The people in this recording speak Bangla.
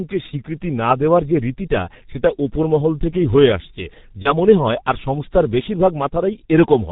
স্বীকৃতি না দেওয়ার যে রীতিটা সেটা ওপর মহল থেকেই হয়ে আসছে মনে হয় আর সংস্থার বেশিরভাগ মাথারাই এরকম